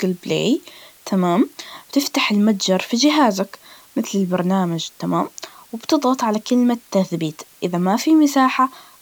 بلاي, تمام؟ بتفتح المتجر في جهازك, مثل البرنامج, تمام؟ وبتضغط على كلمة تثبيت, إذا ما في مساحة